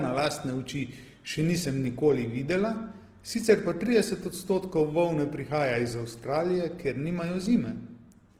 na lastne oči še nisem nikoli videla, sicer pa trideset odstotkov volne prihaja iz Avstralije, kjer nimajo zime.